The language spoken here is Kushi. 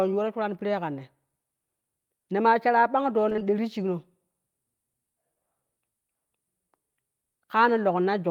in yooro shuran ti pirce kanne ne ma sharga bang doo nen derti shigno kaa ne logunnai